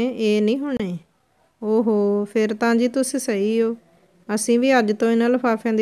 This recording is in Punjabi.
ਇਹ ਨਹੀਂ ਹੋਣੇ ਓਹੋ ਫਿਰ ਤਾਂ ਜੀ ਤੁਸੀਂ ਸਹੀ ਹੋ ਅਸੀਂ ਵੀ ਅੱਜ ਤੋਂ ਇਹਨਾਂ ਲਫਾਫਿਆਂ ਦੀ